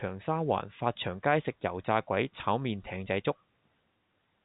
長沙灣發祥街食油炸鬼炒麵艇仔粥